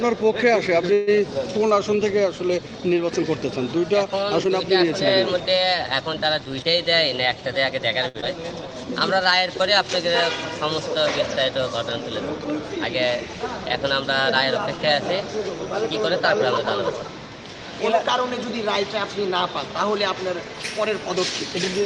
আপনার পক্ষে আসে আপনি কোন আসন থেকে আসলে নির্বাচন করতে চান দুইটা আসন আপনি আসনের মধ্যে এখন তারা দুইটাই দেয় না একটা দেয় আগে দেখার বিষয় আমরা রায়ের পরে আপনাকে সমস্ত বিস্তারিত ঘটনা তুলে দেবো আগে এখন আমরা রায়ের অপেক্ষায় আছি কি করে তারপরে আমরা জানাবো কোনো কারণে যদি রায়টা আপনি না পান তাহলে আপনার পরের পদক্ষেপ